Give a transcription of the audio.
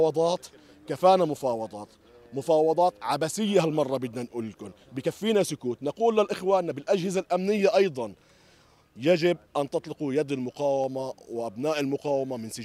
المفاوضات كفانا مفاوضات مفاوضات عبسيه هالمره بدنا نقول لكم بكفينا سكوت نقول لاخواننا بالاجهزه الامنيه ايضا يجب أن تطلقوا يد المقاومة وأبناء المقاومة من